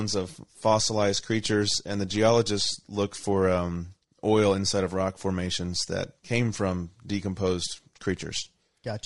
of fossilized creatures, and the geologists looked for um, oil inside of rock formations that came from decomposed creatures. Gotcha.